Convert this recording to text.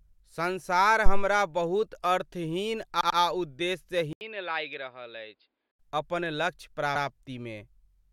संसार हमरा बहुत अर्थहीन आ उद्देश्यहीन लागि रहल अछि अपन लक्ष्य प्राप्ति में ।